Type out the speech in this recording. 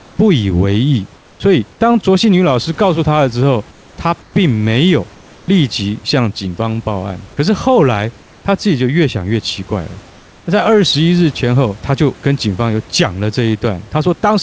不以为意，所以当卓姓女老师告诉她了之后，她并没有。立即向警方报案，可是后来他自己就越想越奇怪了。那在二十一日前后，他就跟警方有讲了这一段。他说当时